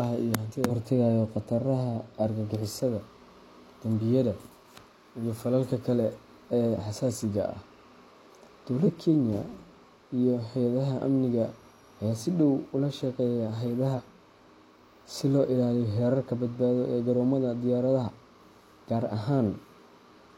iyo hantida hortagayo khataraha argagixisada, dambiyada, iyo falalka kale ee xasaasiga ah. Dowladda Kenya iyo hay’adaha amniga ayaa si dhow ula shaqeeya hay’adaha ah si loo ilaaliyo heerarka badbaado ee garoomada diyaaradaha, gaar ahaan